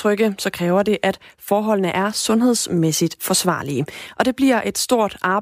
trygge, så kræver det, at forholdene er sundhedsmæssigt forsvarlige. Og det bliver et stort